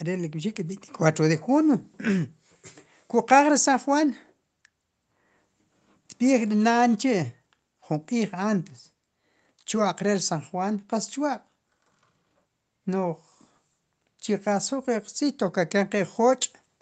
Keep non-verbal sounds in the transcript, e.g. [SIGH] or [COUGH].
are'ri kb'ixik, cuatro de junio [NOISE] ko'qaaj ri sanjuaan, kirb'iij k're'naan jun q'iij antes chwáq re ri sanjuaan, qatz chwa'q n'oj chiqaasjul qe' tziiy xtiq ya'nken qe'jooch'